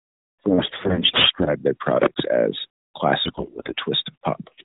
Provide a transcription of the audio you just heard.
Frost French described their products as: classical with a twist of pop.